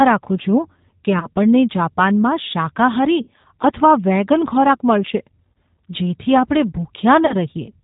રાખું છું કે આપણને જાપાનમાં શાકાહારી અથવા વેગન ખોરાક મળશે, જેથી આપણે ભૂખ્યા રહીએ.